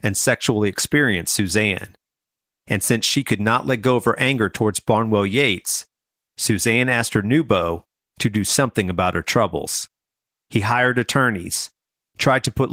and sexually experienced Suzanne. And since she could not let go of her anger towards Barnwell Yates, Suzanne asked her new beau to do something about her troubles. He hired attorneys, tried to put